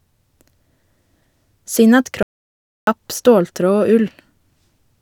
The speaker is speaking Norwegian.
Synd at papp, ståltråd og ull.